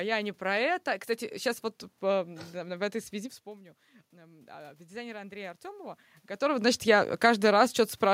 не про это. Кстати, сейчас вот в этой связи вспомню дизайнера Андрея Артемова, которого, значит, я каждый раз что-то